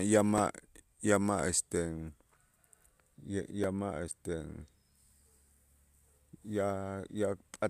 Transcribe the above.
ya ma' ya ma' este ya ma' este ya ya